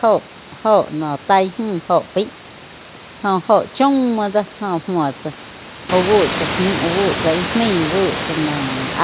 óho no tain múh óho pai jóh óh chaum muo doh óh múo tsáh úh bu tsá múh úh bu tsá íh maig úh bu tsá noh